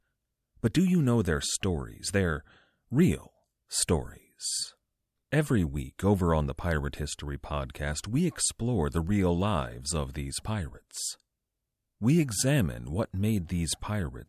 But do you know their stories, their real stories? Every week over on the Pirate History Podcast, we explore the real lives of these pirates. We examine what made these pirates